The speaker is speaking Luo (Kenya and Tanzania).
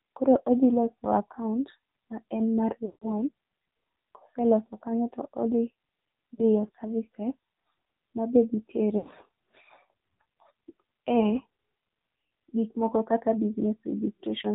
Koro odhiloso akaont ma en mare owuon, koseloso kanyo to odhi diyo services mabe dhitere e gik moko kaka business registration